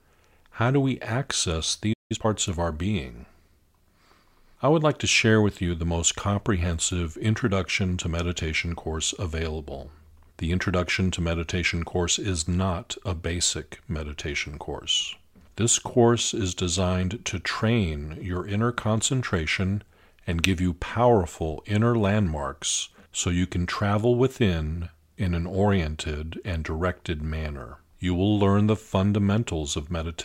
how do we access these parts of our being? I would like to share with you the most comprehensive Introduction to Meditation course available. The Introduction to Meditation course is not a basic meditation course. This course is designed to train your inner concentration and give you powerful inner landmarks so you can travel within in an oriented and directed manner. You will learn the fundamentals of